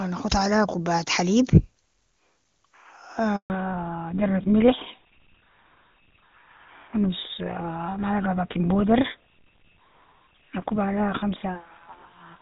نخت عليها كباية حليب، ذرة ملح و نص ملعقة باكمبودر، نكب عليها خمسة